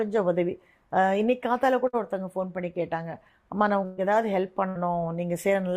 முடிஞ்ச உதவி இன்றைக்கி காத்தால் கூட ஒருத்தவங்க ஃபோன் பண்ணி கேட்டாங்க அம்மா நான் உங்களுக்கு ஏதாவது ஹெல்ப் பண்ணணும் நீங்கள் செய்கிற நல்ல